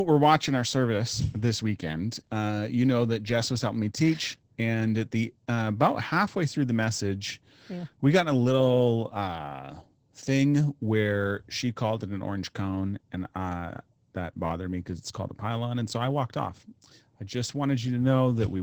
were watching our service this weekend, uh, you know that Jess was helping me teach, and at the uh, about halfway through the message, yeah. we got a little uh, thing where she called it an orange cone, and uh, that bothered me because it's called a pylon, and so I walked off. I just wanted you to know that we